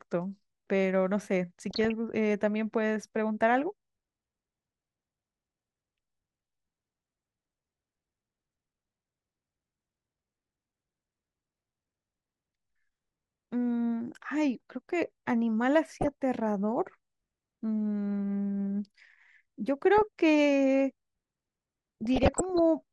exacto. Pero no sé, si quieres, eh, también puedes preguntar algo. Mm, ay, creo que animal así aterrador. Mm, Yo creo que diré como